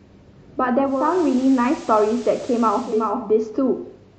but there were some really nice stories that came off this too